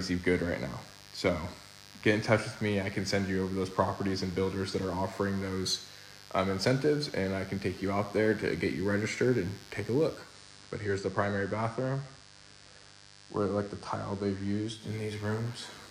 good right now. So get in touch with me. I can send you over those properties and builders that are offering those um, incentives and I can take you out there to get you registered and take a look. But here's the primary bathroom. Really like the tile they've used in these rooms.